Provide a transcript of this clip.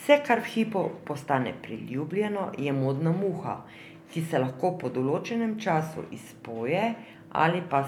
Vse, kar v hipu postane priljubljeno, je modna muha, ki se lahko po določenem času izpoje ali pa